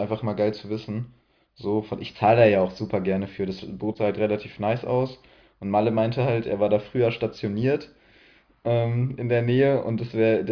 einfach mal geil zu wissen. So, von, ich zahle da ja auch super gerne für. Das bot halt relativ nice aus. Und Malle meinte halt, er war da früher stationiert ähm, in der Nähe und das wäre,